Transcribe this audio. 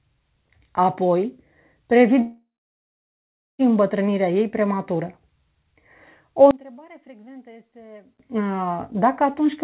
Apoi, previi îmbătrânirea ei prematură. O întrebare frecventă este uh, dacă atunci când